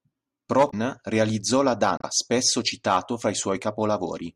Proprio Ščukin realizzò "La danza", spesso citato fra i suoi capolavori.